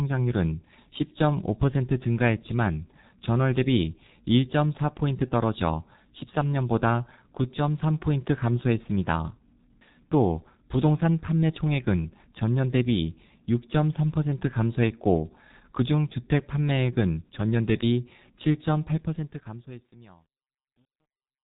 성장률은 10.5% 증가했지만 전월 대비 1.4포인트 떨어져 13년보다 9.3포인트 감소했습니다. 또 부동산 판매 총액은 전년 대비 6.3% 감소했고 그중 주택 판매액은 전년 대비 7.8% 감소했으며 2014년의